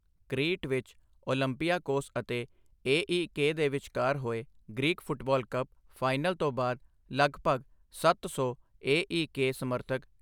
Crete ਵਿੱਚ Olympiacos ਅਤੇ AEK ਦੇ ਵਿੱਚਕਾਰ ਹੋਏ ਗ੍ਰੀਕ ਫੁੱਟਬਾਲ ਕੱਪ ਫਾਈਨਲ ਤੋਂ ਬਾਅਦ ਲਗਭਗ ਸੱਤ ਸੌ ਏ.ਈ.ਕੇ ਸਮਰਥਕ